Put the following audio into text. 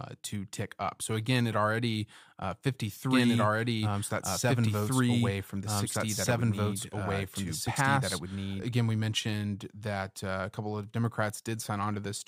uh, to tick up. So again, it already uh, 53 um, so that's seven votes away from the 60 that it would need uh, to pass. Again, we mentioned that uh, a couple of Democrats did sign on to this